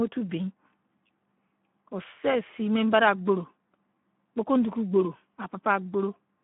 emono sei mu mbada gboru kpogondugu kponi, apupa kpora, kpora,